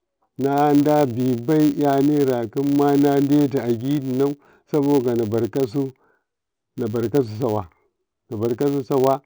nadabi by kyanerakin naduto agina sabo ganabarakasu sawa nabarasu sawa.